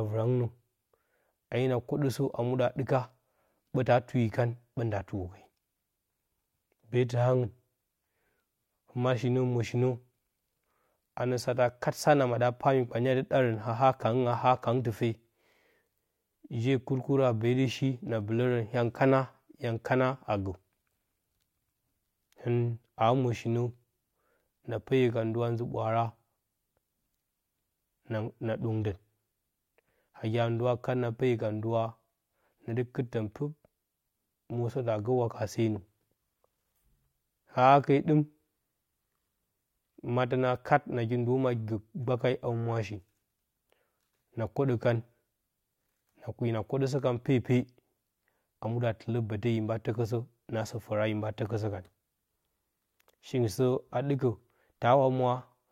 virangnə, a hina koɗoza a muɗa ɗɨka ɓə nda tuuwi ke ta tuwii kan ɓə nda tuwo ke betɨ hangɨn, himashi nə moshinə anə sato kat sa na maɗaa pa mi kpanye adɨ a haa kanghaa a kang tɨfe, je kurku a bee dɨ shi na bɨlərə yang kana yang kana agə hɨn a moshinə na peyo ka ndɨwa nzə ɓwaara na hɨn na ɗongdə nagi a ndonhaa kat pa peyo ka ndɨwa nadɨ kɨt tən pɨp mosətə a gə wakasenə a hake ɗɨm himatə na katnagi ndoma gə gbakai, a huwwashi na koof na kodəkan hina koɗəsə kan pepe a musa koɗə bəte hin ɓa təkəsə nansə fəra hin ɓa təkəsə kan shingɨn sə a dɨɨkə ta wa mwa,